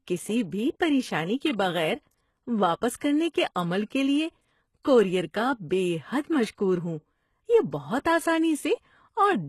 کسی بھی پریشانی کے بغیر واپس کرنے کے عمل کے لیے کورئیر کا بے حد مشکور ہوں؛ یہ بہت آسانی سے اور